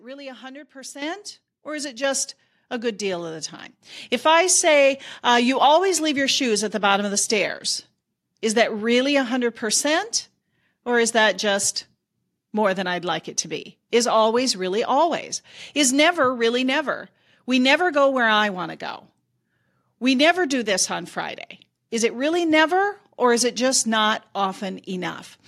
really 100% or is it just a good deal of the time? If I say uh, you always leave your shoes at the bottom of the stairs, is that really 100% or is that just more than I'd like it to be, is always really always, is never really never. We never go where I want to go. We never do this on Friday. Is it really never? Or is it just not often enough?